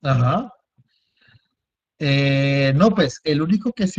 Ajá. Eh, no, pues el único que se